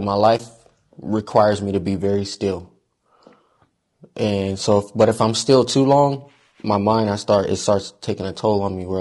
my life requires me to be very still. And so, if, but if I'm still too long, my mind I start it starts taking a toll on me where